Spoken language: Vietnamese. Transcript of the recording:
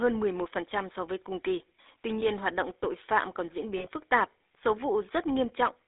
hơn 11% so với cùng kỳ. Tuy nhiên, hoạt động tội phạm còn diễn biến phức tạp, số vụ rất nghiêm trọng